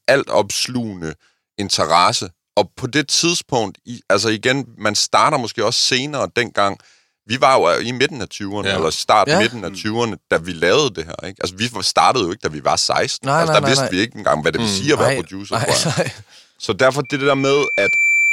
altopslugende interesse, og på det tidspunkt, i, altså igen, man starter måske også senere dengang, vi var jo øh, i midten af 20'erne, ja. eller start ja. midten af 20'erne, mm. da vi lavede det her. Ikke? Altså, vi startede jo ikke, da vi var 16. Nej, altså, der nej, vidste nej. vi ikke engang, hvad det vil mm. sige at være producer, nej, Nej. Så derfor det der med, at